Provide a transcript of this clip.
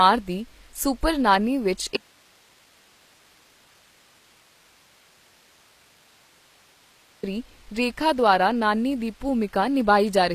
ਕੁਮਾਰ ਦੀ ਸੁਪਰ ਨਾਨੀ ਵਿੱਚ ਅਭਿਨੇਤਰੀ ਰੇਖਾ ਦੁਆਰਾ ਨਾਨੀ ਦੀ ਭੂਮਿਕਾ ਨਿਭਾਈ ਜਾ